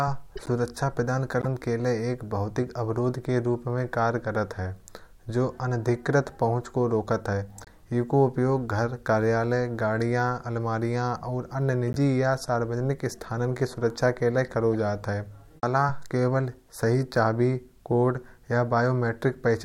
सुरक्षा प्रदान के लिए एक भौतिक अवरोध के रूप में कार्यरत है। जो अनाधिकृत पहुँच को रोकता है। इसका उपयोग घर, कार्यालय, गाड़ियाँ, अलमारियाँ। और अन्य निजी या सार्वजनिक स्थानों की सुरक्षा के लिए किया जाता है। ताला केवल सही चाबी कोड या बायोमेट्रिक पहचान